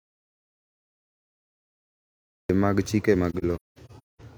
mag chike mag low.